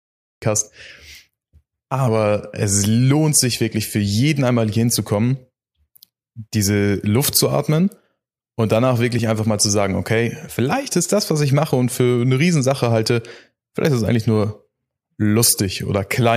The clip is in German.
hast. Aber es lohnt sich wirklich für jeden einmal hier hinzukommen, diese Luft zu atmen und danach wirklich einfach mal zu sagen, okay, vielleicht ist das, was ich mache und für eine Riesensache halte, vielleicht ist es eigentlich nur lustig oder klein,